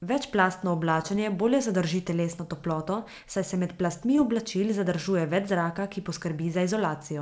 Večplastno oblačenje bolje zadrži telesno toploto, saj se med plastmi oblačil zadržuje več zraka, ki poskrbi za izolacijo.